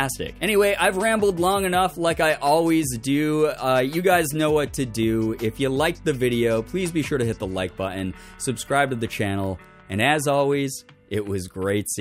Anyway, I've rambled long enough like I always do. Uh, you guys know what to do. If you liked the video, please be sure to hit the like button, subscribe to the channel, and as always, it was great